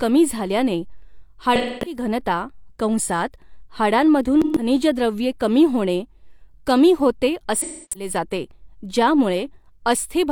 कमी झाल्याने हाडांची घनता कंसात हाडांमधून खनिज द्रव्ये कमी होणे कमी होते असे मानले जाते, ज्यामुळे अस्थिभंगाचा